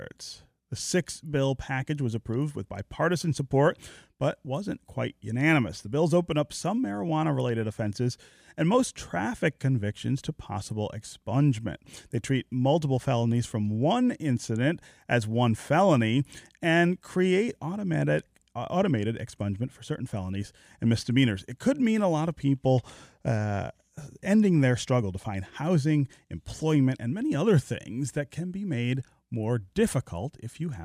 records. The six bill package was approved with bipartisan support, but wasn't quite unanimous. The bills open up some marijuana related offenses and most traffic convictions to possible expungement. They treat multiple felonies from one incident as one felony and create automatic uh, automated expungement for certain felonies and misdemeanors. It could mean a lot of people uh, ending their struggle to find housing, employment, and many other things that can be made more difficult if you have